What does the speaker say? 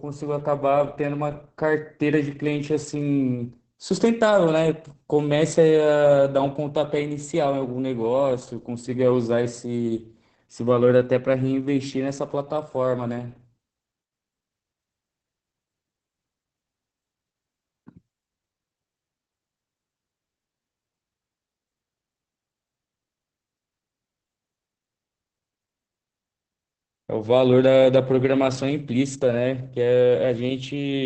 consigo acabar tendo uma carteira de cliente assim sustentável, né? Comece a dar um pontapé inicial em algum negócio, consiga usar esse, esse valor até para reinvestir nessa plataforma, né? É o valor da, da programação implícita, né? Que é a gente